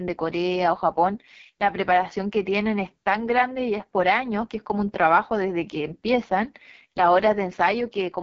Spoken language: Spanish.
de Corea o Japón, la preparación que tienen es tan grande y es por años, que es como un trabajo desde que empiezan las horas de ensayo, que como